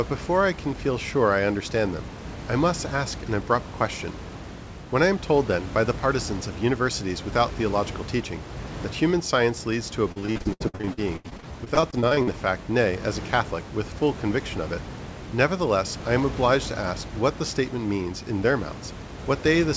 But before I can feel sure I understand them, I must ask an abrupt question. When I am told, then, by the partisans of universities without theological teaching, that human science leads to a belief in a supreme being, without denying the fact, nay, as a Catholic, with full conviction of it, Nevertheless, I am obliged to ask what the statement means in their mouths, what they, the